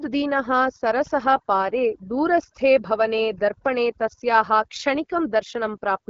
दीनः सरसः पारे दूरस्थे भवने दर्पणे तस्याः क्षणिकं दर्शनं प्राप्नोति।